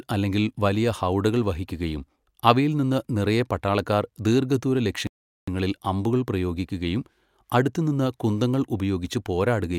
അല്ലെങ്കിൽ വലിയ ഹൗഡകൾ വഹിക്കുകയും അവയിൽ നിന്ന് നിറയെ പട്ടാളക്കാർ ദീർഘദൂര ലക്ഷ്യങ്ങളിൽ അമ്പുകൾ പ്രയോഗിക്കുകയും അടുത്തുനിന്ന് കുന്തങ്ങൾ ഉപയോഗിച്ച് പോരാടുകയും